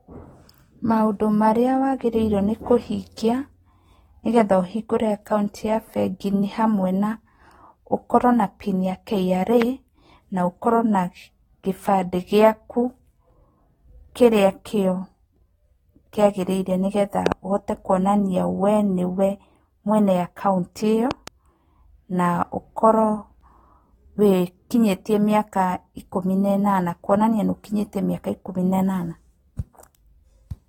Maũndũ marĩa wagĩrĩirwo nĩ kũhingĩa nĩgetha ũhingũre akaũnti ya bengĩ nĩ hamwe na ũkorwo na PIN ya KRA, na ũkorwo na gĩbandĩ gĩaku, kĩrĩa kĩo kĩagĩrĩire nĩgetha ũhote kuonania wee nĩwe mwene akaũnti ĩyo, na ũkorwo wĩkinyĩtie mĩaka ikũmi na ĩnana, kwonania nĩ ũkinyĩtie mĩaka ikumi na ĩnana.